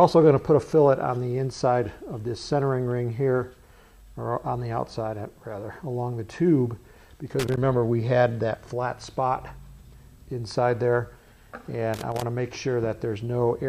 also going to put a fillet on the inside of this centering ring here, or on the outside rather, along the tube, because remember we had that flat spot inside there, and I want to make sure that there's no air